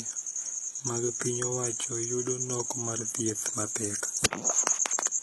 mag piny owacho yudo nok mar thieth mapek